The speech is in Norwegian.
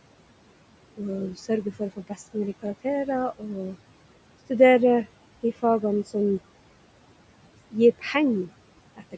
Og sørge for å få best mulig karakterer og studere de fagene som s gir penger etter